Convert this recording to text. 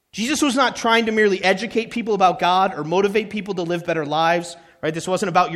Jesus was not trying to merely educate people about God or motivate people to live better lives, right? This wasn't about your